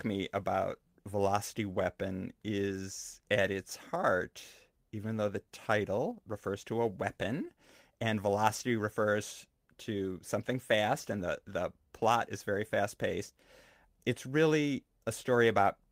me about Velocity Weapon is at its heart, even though the title refers to a weapon and velocity refers to something fast and the, the plot is very fast paced, it's really a story about